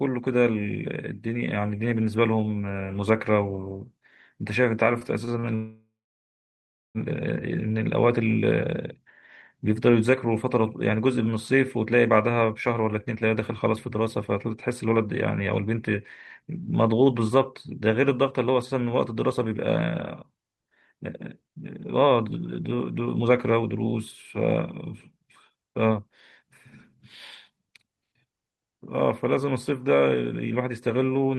كله كده ال- الدنيا يعني الدنيا بالنسبه لهم آه، مذاكره و انت شايف انت عارف اساسا ال- آه، ان الاوقات بيفضلوا يذاكروا فترة يعني جزء من الصيف وتلاقي بعدها بشهر ولا اتنين تلاقيه داخل خلاص في الدراسة فتحس الولد يعني أو البنت مضغوط بالظبط ده غير الضغط اللي هو أساسا وقت الدراسة بيبقى اه دو دو مذاكرة ودروس ف... ف... اه آه، فلازم الصيف ده الواحد يستغله إن